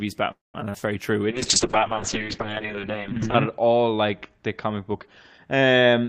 Batman. That's very true. It is just a Batman series by any other name. Mm-hmm. It's not mm-hmm. at all like the comic book. Um,